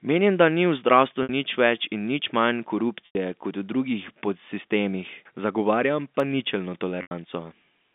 Menim, da ni v zdravstvu nič več in nič manj korupcije kot v drugih podsistemih, zagovarjam pa ničelno toleranco.